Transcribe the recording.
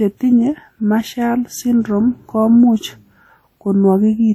Chetinye Marshall syndrome komuch konwogekitun.